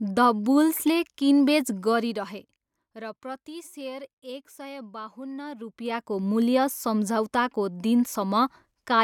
the बुल्सले किनबेच गरिरहे र प्रतिसेयर एक सय बाहुन्न रुपियाँको मूल्य सम्झौताको दिनसम्म